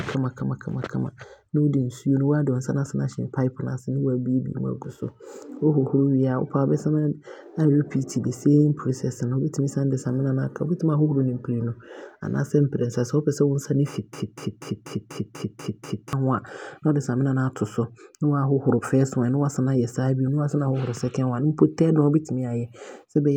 mu kamakama na wode nsuo no, wo aa wode wo nsa aahyɛ pipe no ase na waabie bio aagu so, wohohoro wie a wopɛ a wo bɛsan a repeat the same process no, wotumi san de samina aaka ho, wobɛtumi aahohoro no mprenu anaa mprɛnsa sɛ wopɛsɛ wo nsa no fi ho a na wode samina aato so, na waahohoro First one, na waasane aayɛ saa bio na waahohoro second one, mpo third one wobɛtumi aayɛ sɛ ɛbɛyɛ